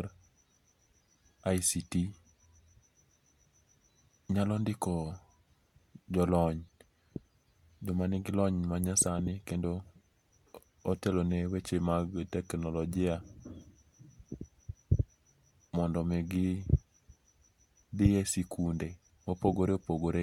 ICT, nyalo ndiko jolony jomanigi lony manyasani kendo otelone weche mag teknolojia, mondo mi githie sikunde mopogore opogore